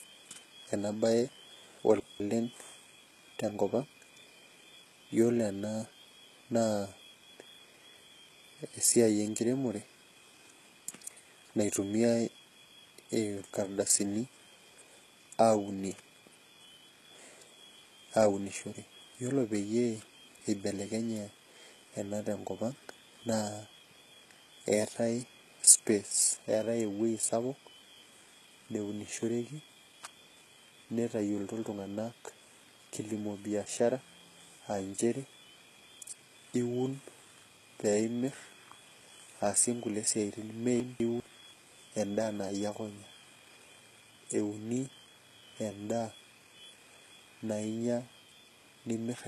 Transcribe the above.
ena bae oleng te nkop ang ore ena naa ,esiai enkiremore naitumiae ilakrdasini aunishore. iyiolo peyie eibelekenye ena te nkop ang. naa eetae space eetae ewueji sapuk neunishireki. neitayioloti iltunganak kilimo biashara aa nchere iun pee imir aasiie nkulie siatin. ime iun edaa naa iyie ake onyam euni edaa. naa inyia nimir